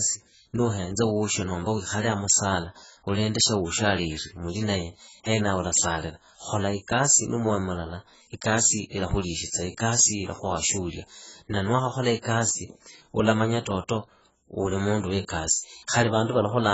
nuuhenza woosho nohoo wiikhale hamusala ulinde shya woosho aleri muli naye, henaho ulasalila. Khola ikasi na myoyo mulala, ikasi ilakhulikhitsa, ikasi ilakhuha shuulia, na niwaakhakhola ikasi ulamanya uli mundu wa ikasi. khali vandu valakhulanga